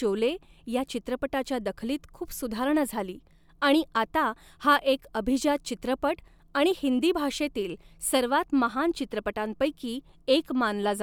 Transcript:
शोले या चित्रपटाच्या दखलीत खूप सुधारणा झाली आणि आता हा एक अभिजात चित्रपट आणि हिंदी भाषेतील सर्वात महान चित्रपटांपैकी एक मानला